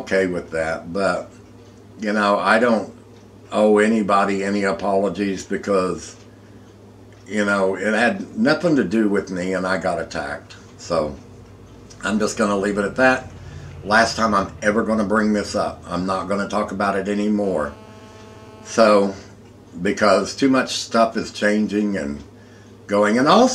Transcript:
okay with that. But, you know, I don't owe anybody any apologies because, you know, it had nothing to do with me and I got attacked. So I'm just going to leave it at that. Last time I'm ever going to bring this up. I'm not going to talk about it anymore. So, because too much stuff is changing and going. And also,